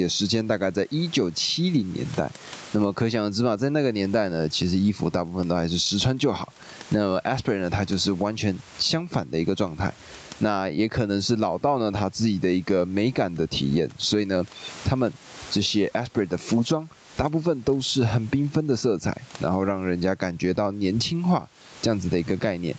的时间大概在一九七零年代。那么可想而知嘛，在那个年代呢，其实衣服大部分都还是实穿就好。那么 a s p i r e n 呢，它就是完全相反的一个状态。那也可能是老道呢，他自己的一个美感的体验。所以呢，他们这些 a s p i r e n 的服装，大部分都是很缤纷的色彩，然后让人家感觉到年轻化这样子的一个概念。